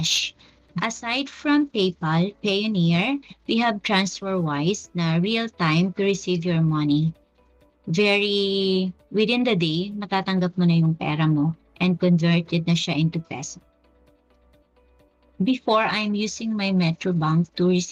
Aside from PayPal, Payoneer, we have TransferWise na real-time to receive your money. Very within the day, matatanggap mo na yung pera mo and converted na siya into pesos before I'm using my Metrobank to